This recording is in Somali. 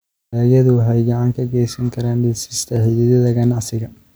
Dalagyadu waxay gacan ka geysan karaan dhisidda xidhiidhada ganacsiga.